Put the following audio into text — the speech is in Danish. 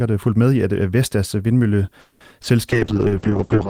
øh, fulgt med i, at øh, Vestas vindmølleselskabet øh, blev, blev